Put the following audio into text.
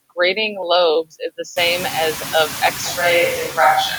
grating lobes is the same as of X-ray diffraction.